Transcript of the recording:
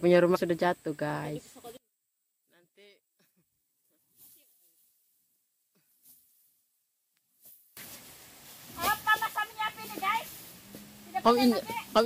punya rumah sudah jatuh, guys. Nanti Kau injak, kau